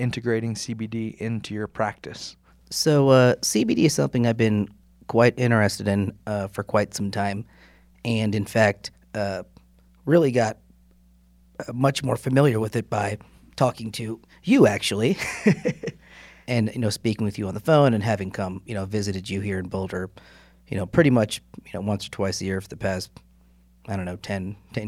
integrating CBD into your practice? So, CBD is something I've been quite interested in for quite some time, and in fact, really got much more familiar with it by talking to you actually, and you know speaking with you on the phone and having come you know visited you here in Boulder, you know pretty much you know once or twice a year for the past I don't know 10, 10